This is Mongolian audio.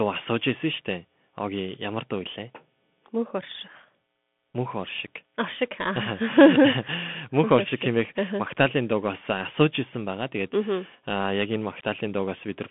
дуу асууж исэн шүү дээ. Оги ямар дуу илээ? Мөнх орших мөнх оршиг. Оршиг. Мөнх оршиг хэмээх Магдалины дууг бас асууж исэн байгаа. Тэгээд яг энэ Магдалины дуугаас бид нар